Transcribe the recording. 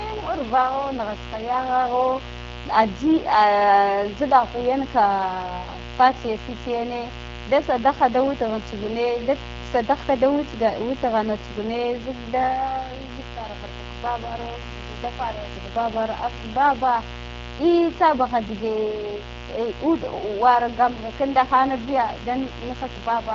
urvakho naghata kha yaghagho aji ah ziɗa ku yanka ah fatsiya fitsi yane da sadagha de watghan tsugune ga sadagh ka da witsga witghana tsugune zik da thara ghir babaro ndige da kwararka babara au baba th tsabakha digi ude wira kam gamga ƙinda hanabiya da nikhik